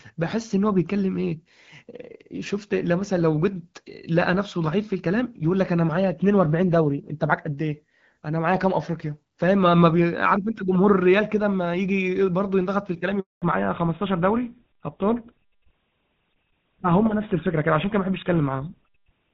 بحس ان هو بيتكلم ايه إيه، شفت لو مثلا لو جد لقى نفسه ضعيف في الكلام يقول لك انا معايا 42 دوري انت معاك قد ايه انا معايا كام افريقيا فاهم ما ما بي... عارف انت جمهور الريال كده اما يجي برضه ينضغط في الكلام معايا 15 دوري ابطال فهم نفس الفكره كده عشان كده ما بحبش اتكلم معاهم